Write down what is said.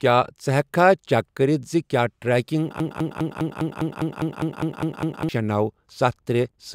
کیٛاہ ژٕ ہیٚککھا چیک کٔرتھ زِ کیٛاہ ٹریکنگ شے، نو، ستھ، ترے،